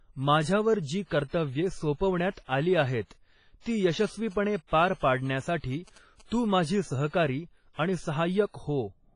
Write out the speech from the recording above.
माझ्यावर जी कर्तव्ये सोपवण्यात आली आहेत, ती यशस्वीपणे पार पाडण्यासाठी तू माझी सहकारी आणि सहाय्यक हो.